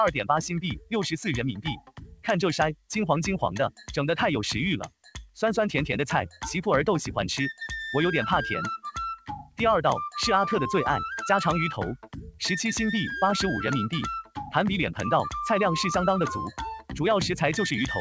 二点八新币，六十四人民币。看这筛，金黄金黄的，整得太有食欲了。酸酸甜甜的菜，媳妇儿都喜欢吃，我有点怕甜。第二道是阿特的最爱，家常鱼头，十七新币，八十五人民币。盘比脸盆大，菜量是相当的足。主要食材就是鱼头，